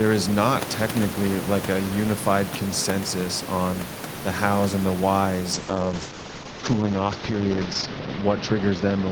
there is not technically like a unified consensus on the hows and the whys of cooling off periods, uh, what triggers them, or